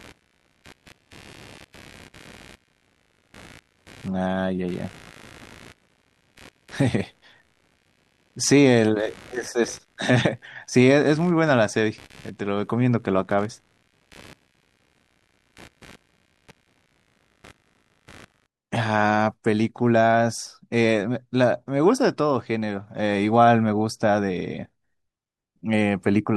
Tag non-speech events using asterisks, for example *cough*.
Ah, ya, ya. *laughs* Sí, el, e, es, es- *laughs* sí, es, es muy buena la serie. Eh, Te lo recomiendo que lo acabes. Ah, películas. eh, me, la- me gusta de todo género. Eh, igual me gusta de eh, películas